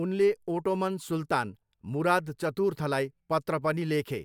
उनले ओटोमन सुल्तान, मुराद चतुर्थलाई पत्र पनि लेखे।